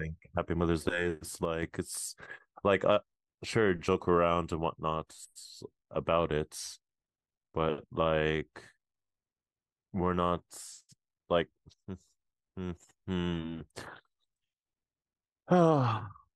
Happy Mother's Day. It's like, it's like, uh, sure, joke around and whatnot about it. But like, we're not like, hmm.